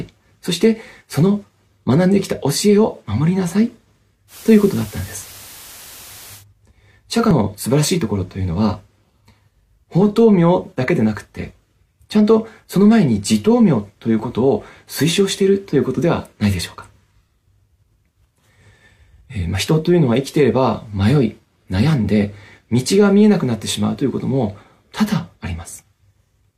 い。そしてその学んできた教えを守りなさい。ということだったんです。釈迦の素晴らしいところというのは、法灯明だけでなくて、ちゃんとその前に自灯明ということを推奨しているということではないでしょうか。えー、まあ、人というのは生きていれば迷い、悩んで、道が見えなくなってしまうということも多々あります。